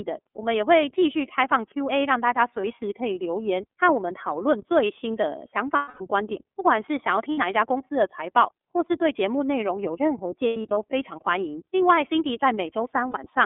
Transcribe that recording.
的。我们也会继续开放 Q A，让大家随时可以留言和我们讨论最新的想法观点。不管是想要听哪一家公司的财报。或是对节目内容有任何建议，都非常欢迎。另外，辛迪在每周三晚上